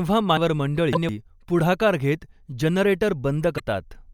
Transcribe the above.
तेव्हा मान्यवर मंडळी पुढाकार घेत जनरेटर बंद करतात.